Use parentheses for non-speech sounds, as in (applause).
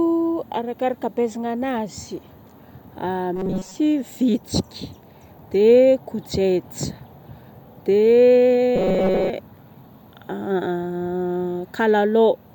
(hesitation) arakaraka abèzagna anazy. (noise) (hesitation) Misy vitsiky de (hesitation) kojejy, de (hesitation) kalalô,